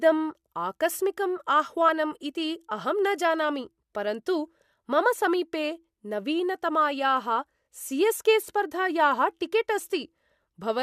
इदम् आकस्मिकम् आह्वानम् इति अहं जानामि, परन्तु मम समीपे नवीनतमायाः सी.एस्.के.स्पर्धायाः टिकेट् अस्ति।